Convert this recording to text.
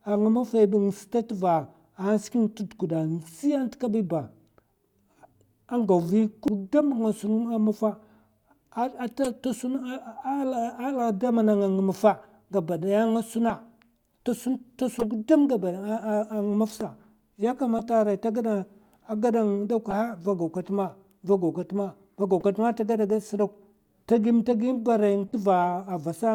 nga maffa te dukud ashke nga andzi, ta sun al ada mana nga an. kapa angasa ta gaɓa nga ɓakwa va gau kat ma va gau katma tagi me tagime gabaɓaya a nga maf sa.